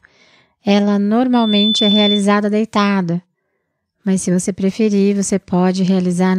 Ela normalmente é realizada deitada, mas se você preferir, você pode realizar